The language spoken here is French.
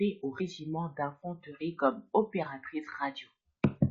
au Régiment d'Infanterie comme opératrice radio.